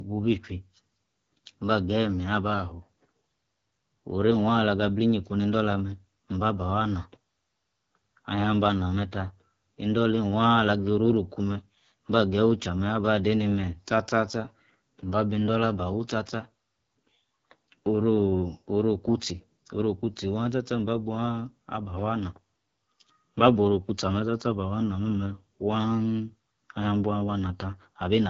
ibu- bi chwui. mba- geyi menyi aba fu oreim waah alaga blinyi- ku nido lah meh. mba- ba- fua nah. ahia ba na meh tah. indolein wah ala gi ruru ikumeh, mba geyi ucha meh ah deini- menyi tcha- tcha, oro- oroku- tchi oro- kuta wah tcha- tcha ambn bu ah ba fua nah. mba- boro kun- tchi ah- meh tcha- tcha aba fuo nah meh. meh waaanh. ahian bua bah- nah tah. abi na